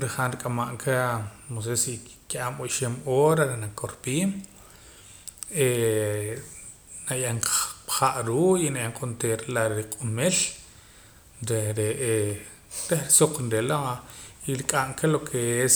rajaam rik'aman ka no se si ka'ab' o ixib' hora reh nakorpiim naye'em ha' ruu' y naye'eem qa onteera riq'omil reh re'ee reh suq nrila y nirk'an ka lo ke es